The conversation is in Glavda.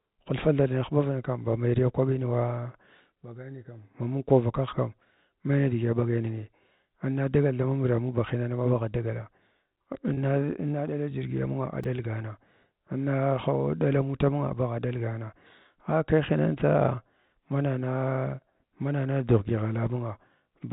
hulfa thaɗin huɓavin kam ba mairiya kwabin wa ɓagani kam ma mung kwaɓ vakagh kam mai nidigi abagai ninghi ana dagal dama mura amunga ba hunanma aba dagala ina inna ɗala jirgi amunga aɗalgana ah kai hanintsa mana naa mana na dugh dyəghala amunga